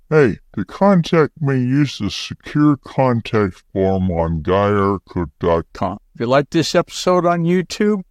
Hey, to contact me, use the secure contact form on GuyRCook.com. If you like this episode on YouTube,